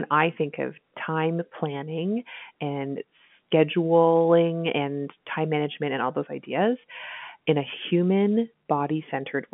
I think of time planning and scheduling and time management and all those ideas in a human body centered